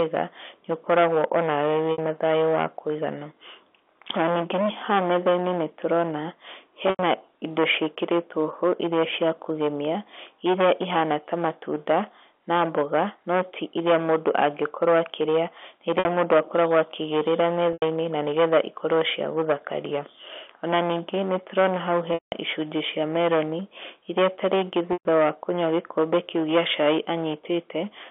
wega, nĩ ũkoragwo onawe wĩ na thayũ wa kũigana. O ningĩ haha metha-inĩ nĩ tũrona, hena indo ciĩkĩrĩtwo ho iria cia kũgemia, iria ihana ta matunda na mboga, no ti iria mũndũ angĩkorwo akĩrĩa rĩrĩa mũndũ akoragwo akĩigĩrĩra metha-inĩ na nĩgetha ikorwo cia gũthakaria. Ona ningĩ nĩ tũrona hau hena icunjĩ cia meroni, iria ta rĩngĩ thutha wa kũnyua gĩkombe kĩu gĩa cai anyitĩte,